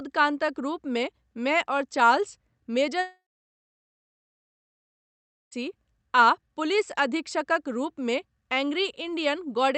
कान्तक रूपमे, Main Aur Charles, major आ police अधीक्षकक रूपमे एंग्री इंडियन